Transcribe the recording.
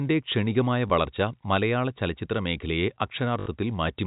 ക്ഷണികമായ വളർച്ച മലയാള ചലച്ചിത്രമേഖലയെ അക്ഷരാർത്ഥത്തിൽ